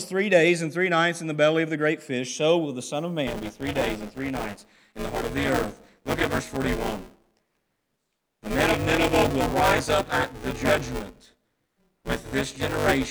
three days and three nights in the belly of the great fish, so will the Son of Man be three days and three nights in the heart of the earth. Look at verse 41. The men of Nineveh will rise up at the judgment with this generation